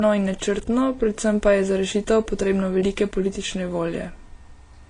in načrtno, predvsem pa je za rešitev potrebno veliko politične volje.